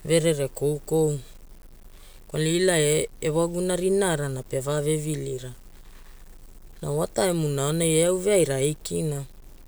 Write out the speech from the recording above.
verere koukou kwalana ila ewaguna rinaarana pe va vevilira. Na wa taimuna aonai e au veaira aikina